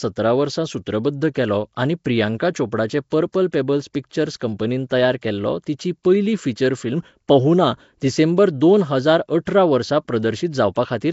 सतरा वर्सा सुत्रबध्द केल्लो आनी प्रियांका चोपडाचे पर्पल पेबल पिक्चर्स कंपनीन तयार केल्लो तिची पयली फीचर फिल्म 'पहुना' डिसेंबर दोन हजार अठरा वर्सा प्रदर्शीत जावपाखातीर